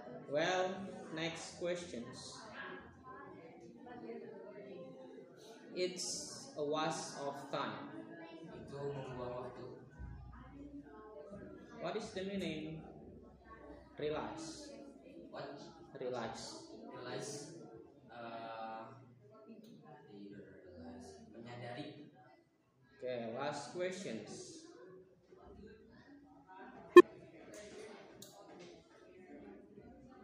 Well, next questions. It's a waste of time. Itu membuang waktu. What is the meaning? Relax. What? Relax. Relax. Uh, menyadari. Okay, last questions.